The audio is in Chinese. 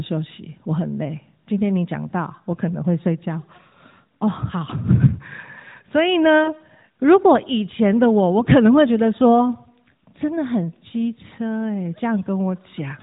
休息，我很累。今天你讲到，我可能会睡觉。哦，好。所以呢，如果以前的我，我可能会觉得说，真的很机车哎，这样跟我讲。